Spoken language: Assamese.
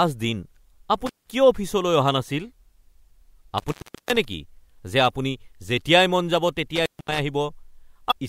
৫ দিন আপুনি কিয় অফিচলৈ অহা নাছিল? নেকি যে আপুনি যেতিয়াই মন যাব তেতিয়াই আহিব